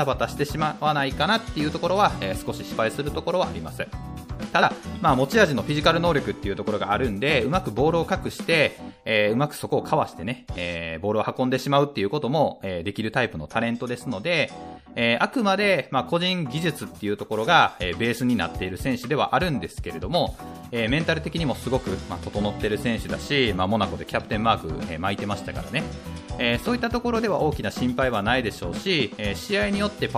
バタしてしまわないかなっていうところは、え少し心配するところはありますただ、まあ、持ち味のフィジカル能力っていうところがあるんでうまくボールを隠して、えうまくそこをかわしてね、えボールを運んでしまうっていうことも、えできるタイプのタレントですので、えー、あくまで、まあ、個人技術っていうところが、えー、ベースになっている選手ではあるんですけれども、えー、メンタル的にもすごく、まあ、整っている選手だし、まあ、モナコでキャプテンマーク、えー、巻いてましたからね、えそういったところでは大きな心配はないでしょうし、え試合によってパ